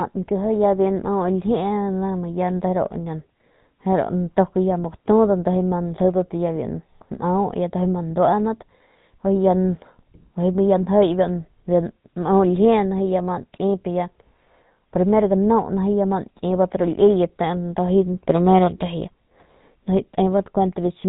nkiji biu nmau ljiee ndu mu de ru primer ganu bijiy ya laljidat ru liyet